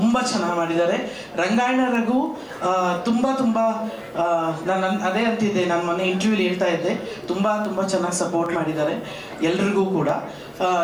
ತುಂಬ ಚೆನ್ನಾಗಿ ಮಾಡಿದ್ದಾರೆ ರಂಗಾಯಣ ರಘು ತುಂಬ ತುಂಬ ನಾನು ಅದೇ ಅಂತಿದ್ದೆ ನಾನು ಮೊನ್ನೆ ಇಂಟರ್ವ್ಯೂಲಿ ಹೇಳ್ತಾ ಇದ್ದೆ ತುಂಬ ತುಂಬ ಚೆನ್ನಾಗಿ ಸಪೋರ್ಟ್ ಮಾಡಿದ್ದಾರೆ ಎಲ್ರಿಗೂ ಕೂಡ